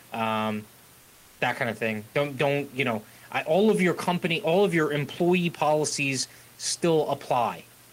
um, that kind of thing. Don't don't you know? I, all of your company, all of your employee policies still apply.